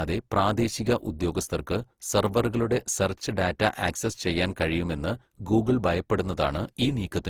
പ്രാദേശിക ഉദ്യോഗസ്ഥർക്ക് സെർവറുകളുടെ സെർച്ച് ഡാറ്റ ആക്സസ് ചെയ്യാൻ കഴിയുമെന്ന് ഗൂഗിൾ ഭയപ്പെടുന്നതാണ് ഈ നീക്കത്തിന്